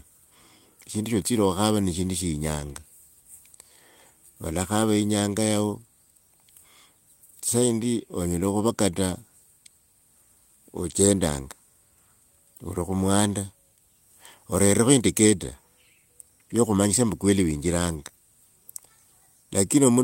Shindu sho otsire khukhava ne shindu sheyenyanga. Olakhava inyanga yao, saa yindi onyela khuva kata ochendanga, oli khu mwanda, orerekho indicator khumanyisia ombu kweli winjiranga lakini mundu